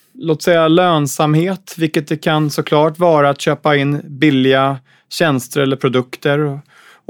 låt säga lönsamhet, vilket det kan såklart vara att köpa in billiga tjänster eller produkter